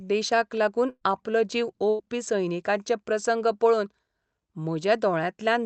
देशाक लागून आपलो जीव ओंपपी सैनिकांचे प्रसंग पळोवन म्हज्या दोळ्यांतल्यान